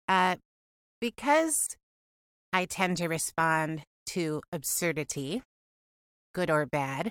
uh, because I tend to respond to absurdity, good or bad,